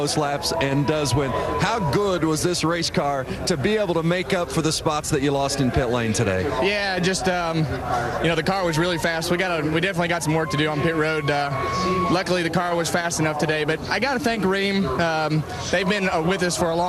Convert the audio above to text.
most laps and does win. How good was this race car to be able to make up for the spots that you lost in pit lane today? Yeah, just, um, you know, the car was really fast. We got a, we definitely got some work to do on pit road. Uh, luckily, the car was fast enough today, but I got to thank Rheem. Um, they've been uh, with us for a long